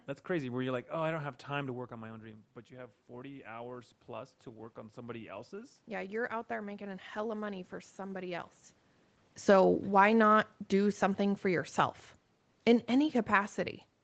that's crazy where you're like oh i don't have time to work on my own dream but you have 40 hours plus to work on somebody else's yeah you're out there making a hell of money for somebody else so why not do something for yourself in any capacity,